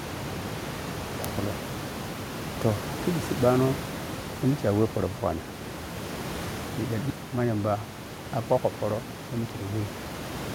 phoro wɛ mikere wle